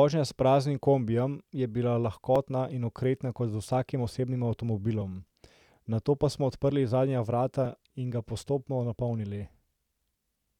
Vožnja s praznim kombijem je bila lahkotna in okretna kot z vsakim osebnim avtomobilom, nato pa smo odprli zadnja vrata in ga postopno napolnili.